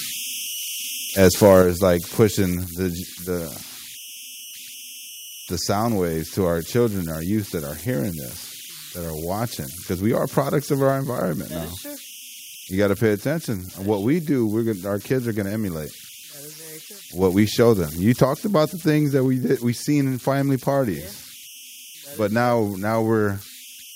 as far as like pushing the the the sound waves to our children, our youth that are hearing this, mm-hmm. that are watching because we are products of our environment that now. true. You got to pay attention. what true. we do, we're gonna, our kids are going to emulate. That is very true. What we show them. You talked about the things that we did, we seen in family parties. Yeah but now true. now we're